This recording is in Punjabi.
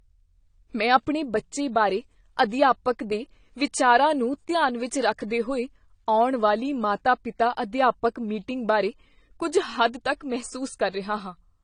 ਮੈਂ ਆਪਣੇ ਬੱਚੇ ਬਾਰੇ ਅਧਿਆਪਕ ਦੇ ਵਿਚਾਰਾਂ ਨੂੰ ਧਿਆਨ ਵਿੱਚ ਰੱਖਦੇ ਹੋਏ ਆਉਣ ਵਾਲੀ ਮਾਤਾ ਪਿਤਾ ਅਧਿਆਪਕ ਮੀਟਿੰਗ ਬਾਰੇ ਕੁੱਝ ਹੱਦ ਤੱਕ ਮਹਿਸੂਸ ਕਰ ਰਿਹਾ ਹਾਂ